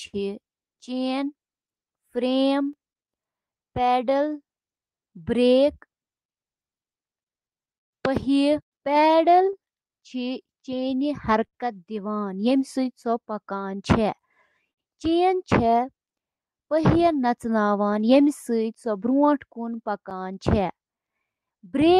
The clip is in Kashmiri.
کِتھ کٔنۍ چھِ اِکہٕ وٹہٕ کٲم کران تِمَن منٛز چھِ drivetrain, crankset, bottom bracket, brakes, wheel تہٕ